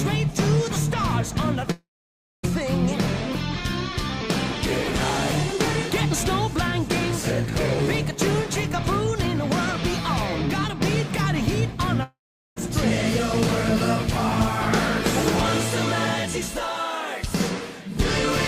on the